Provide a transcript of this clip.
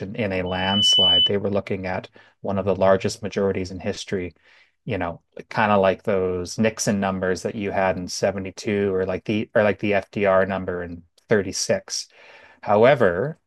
in a landslide. They were looking at one of the largest majorities in history, you know, kind of like those Nixon numbers that you had in 72 or like the or like the FDR number in 36. However,